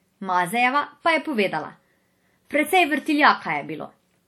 Mazejeva pa je povedala: "Precej vrtiljaka je bilo.